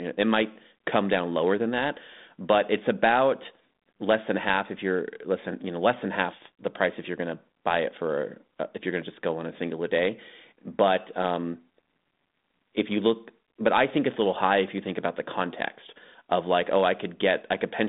you know, it might come down lower than that, but it's about less than half if you're less than, you know, less than half the price if you're going to buy it for uh, if you're going to just go on a single a day but um, if you look, but I think it's a little high if you think about the context of like, oh, I could get, I could potentially